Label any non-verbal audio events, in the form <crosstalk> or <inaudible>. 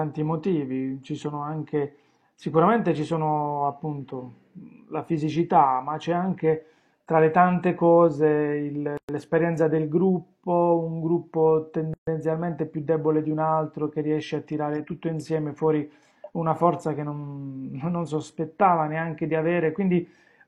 tanti motivi, ci sono anche, sicuramente ci sono appunto la fisicità, ma c'è anche tra le tante cose il- l'esperienza del gruppo, un gruppo tendenzialmente più debole di un altro che riesce a tirare tutto insieme fuori una forza che non, <laughs> non sospettava neanche di avere, quindi